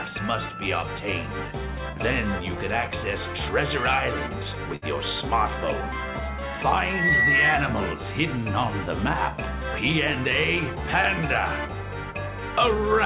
must be obtained. Then you can access Treasure Island with your smartphone. Find the animals hidden on the map. P&A Panda. A